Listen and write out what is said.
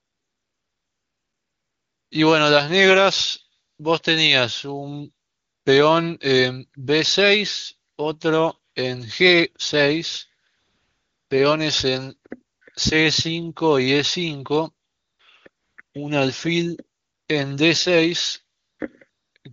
Y bueno, las negras, vos tenías un peón en B6, otro en G6, peones en C5 y E5. un alfil en D6,